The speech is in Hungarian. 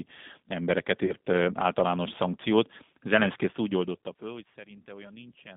embereket ért általános szankciót. Zelenszky ezt úgy oldotta föl, hogy szerinte olyan nincsen,